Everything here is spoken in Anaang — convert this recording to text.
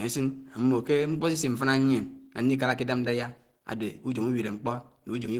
áyésín ámmò ké mkpò sisi ímfáná ñyién ná ñdíkàràké idáb ñdáyá àdé ùjòm ùwíré mkpó nné ùfom